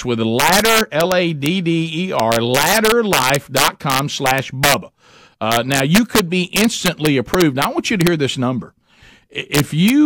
with Ladder, L-A-D-D-E-R, ladderlife.com slash Bubba. Uh, now, you could be instantly approved. Now, I want you to hear this number. If you